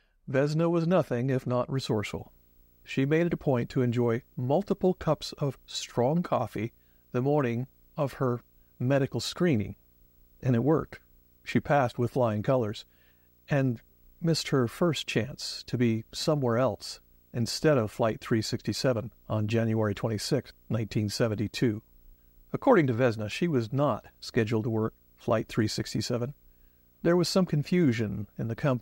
Vesna was nothing if not resourceful. She made it a point to enjoy multiple cups of strong coffee the morning of her medical screening, and it worked. She passed with flying colors and missed her first chance to be somewhere else instead of Flight 367 on January 26, 1972. According to Vesna, she was not scheduled to work Flight 367. There was some confusion in the company